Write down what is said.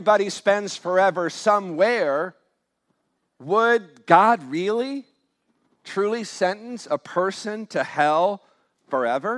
spends forever somewhere, would God really, truly sentence a person to hell forever.